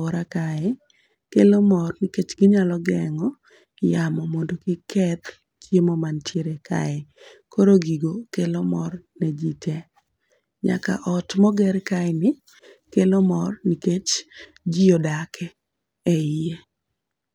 alwora kae kelo mor nikech ginyalo geng'o yamo mondo kik keth chiemo mantiere kae, koro gigo kelo mor ne ji te. Nyaka ot moger kaeni kelo mor nikech ji odak e iye.